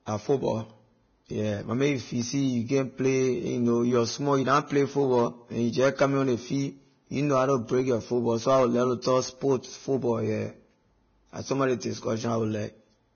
la football yeah my you feece you can’t play you know you was small you na play football and you jeh coming on ley field you na know how to break your football so I will like to talk sport football yeah la some of ley discussion I will like.